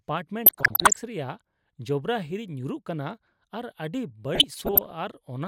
apartment complex ᱨᱮᱭᱟᱜ ᱡᱚᱵᱽᱨᱟ ᱦᱤᱨᱤᱡ ᱧᱩᱨᱩᱜ ᱠᱟᱱᱟ ᱟᱨ ᱟᱹᱰᱤ ᱵᱟᱹᱲᱤᱡ ᱥᱚ ᱟᱨ ᱚᱱᱟ